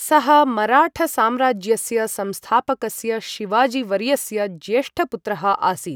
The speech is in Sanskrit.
सः मराठसाम्राज्यस्य संस्थापकस्य शिवाजिवर्यस्य ज्येष्ठपुत्रः आसीत्।